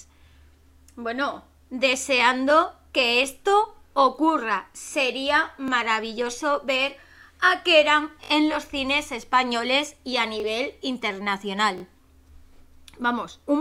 Bueno, deseando que esto ocurra. Sería maravilloso ver a Keran en los cines españoles y a nivel internacional. Vamos, un